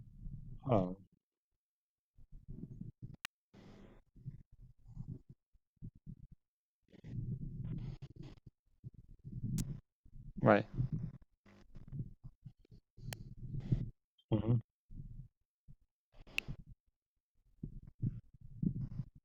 Ah, ouais. Mhm,